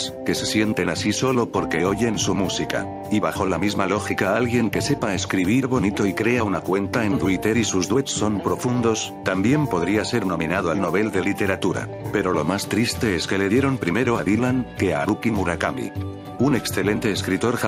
que se sienten así solo porque oyen su música. Y bajo la misma lógica alguien que sepa escribir bonito y crea una cuenta en Twitter y sus duets son profundos, también podría ser nominado al Nobel de Literatura, pero lo más triste es que le dieron primero a Dylan que a Haruki Murakami. Un excelente escritor